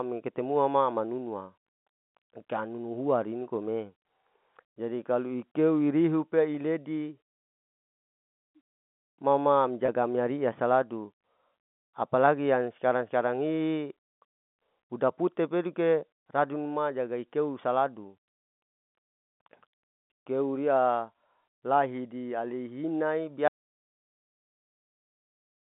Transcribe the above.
ami ketemu ma ama nunuwa, kaanu hua nikom e, jadi kalu ikeu irihu peiiledi, ma ma jag amir wasaladu apa lagi yang iskarang-iskarang i'i, uda pute peduke radunma jaga ikeu wasaladu, keu riya lahidi aleihina biasa